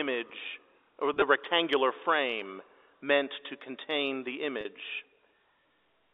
image or the rectangular frame meant to contain the image.